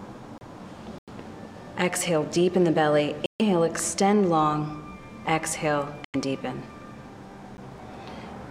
Exhale, deepen the belly. Inhale, extend long. Exhale, and deepen.